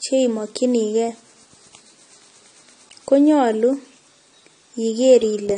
cheimokyinige ko nyalu iger ile